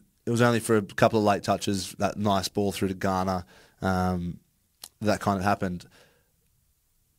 it was only for a couple of late touches, that nice ball through to Garner, um, that kind of happened.